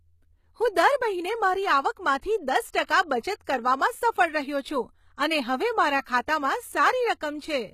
હું દર મહિને મારી આવકમાંથી દસ ટકા બચત કરવામાં સફળ રહ્યો છું અને હવે મારા ખાતામાં સારી રકમ છે.